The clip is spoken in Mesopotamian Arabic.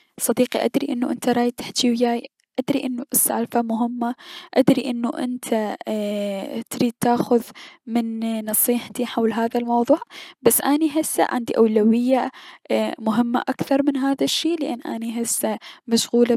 صديقي ادري انو انت رايد تحجي وياي، ادري انو السالفة مهمة، ادري انو انت ايي- تريد تاخذ من نصيحتي حول هذا الموضوع، بس اني هسة عندي اولوية مهمة اكثر من هذا الشي لأن اني هسة مشغولة